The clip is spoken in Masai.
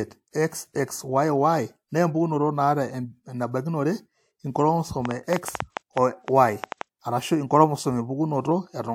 XXYY naa empukunoto naata enebaikinore inchromosomes e X o Y (Inchromosomes epukunoto